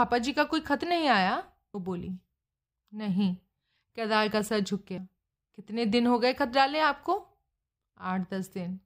भापा जी का कोई खत नहीं आया वो बोली नहीं केदार का सर झुक गया कितने दिन हो गए खत डाले आपको आठ दस दिन